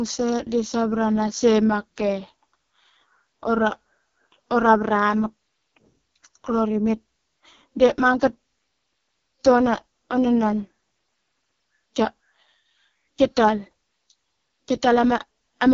set de savarans i mak ura ura vramak. Qurlut imit diip magat duna nan qital ama